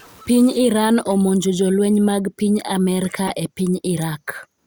piny Iran omonjo jolweny mag piny Amerka e piny Irak